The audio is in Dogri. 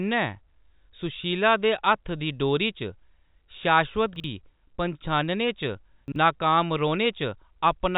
उʼन्नै सुशीला के हत्थ दी डोरी च शाश्वत गी पन्छानने च नाकाम रौह्‌‌‌ने च अपना